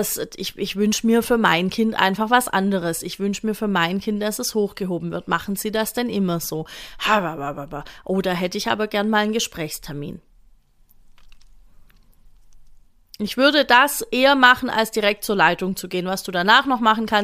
das, ich, ich wünsche mir für mein Kind einfach was anderes. Ich wünsche mir für mein Kind, dass es hochgehoben wird. Machen Sie das denn immer so? Oder oh, hätte ich aber gern mal einen Gesprächstermin. Ich würde das eher machen, als direkt zur Leitung zu gehen. Was du danach noch machen kannst,